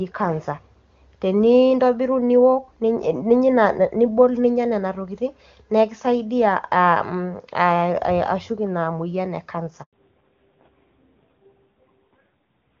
cancer teniyieu nintobiru niok, ninyian ina nibol niok ninyia nena tokitin naa ekisaidia ashuk ina moyian e cancer.